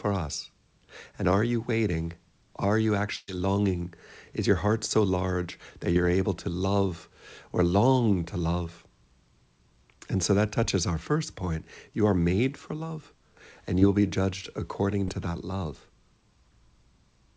for us? And are you waiting? Are you actually longing? Is your heart so large that you're able to love or long to love? And so that touches our first point. You are made for love, and you will be judged according to that love.